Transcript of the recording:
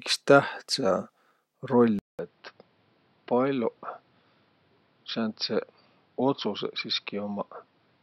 iks tähtsä roll, et pall'oq sääntseq otsusõq siski ommaq